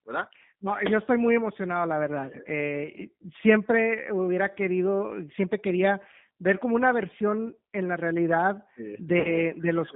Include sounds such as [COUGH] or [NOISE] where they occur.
¿verdad? No, yo estoy muy emocionado, la verdad. Eh. Eh, siempre hubiera querido, siempre quería ver como una versión en la realidad de, de los [LAUGHS]